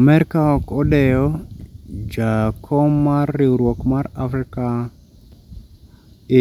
Amerka 'ok odewo' ja kom mar riwruok mar Afrka